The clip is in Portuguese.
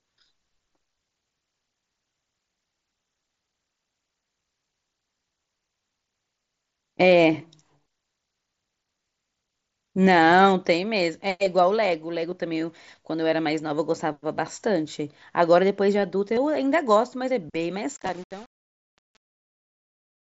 É. Não, tem mesmo. É igual o Lego. O Lego também, eu- quando eu era mais nova, eu gostava bastante. Agora, depois de adulta, eu ainda gosto, mas é bem mais caro. Então, eu compro só aquele que eu falo,